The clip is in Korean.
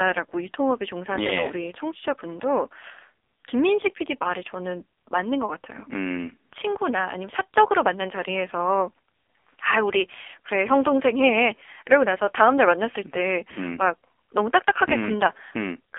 남자라고 유통업에 종사한다는 예. 우리 청취자분도 김민식 PD 말이 저는 맞는 것 같아요. 음. 친구나 아니면 사적으로 만난 자리에서 아 우리 그래 형 동생 해 이러고 나서 다음 날 만났을 때막 음. 너무 딱딱하게 음. 군다. 음.